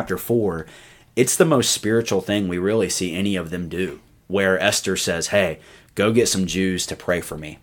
four, it's the most spiritual thing we really see any of them do. Where Esther says, "Hey, go get some Jews to pray for me."